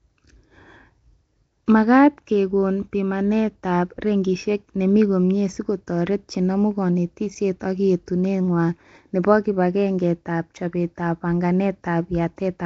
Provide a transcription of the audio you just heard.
Magete kokekon pimanetab rengishek nemi komie sikotoret chenamu konetishet ak yetunet ngway nebo kibegengetab chobetab banganetab yatetab